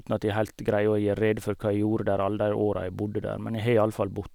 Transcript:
Uten at jeg helt greier å gjøre rede for hva jeg gjorde der alle de åra jeg bodde der, men jeg har i alle fall bodd